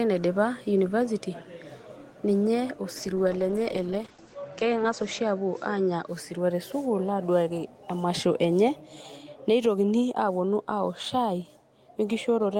naidipa university ninye osirua lenye ele keking'as oshi aapuo aanya osirua te sukuul aduaki emasho enye neitokini aaponu awok shai enkishooroto